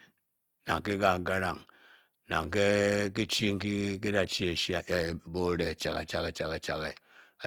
nang ke-kaa'garang nang ké kyichi nkyi da chi-borê chagachagâ al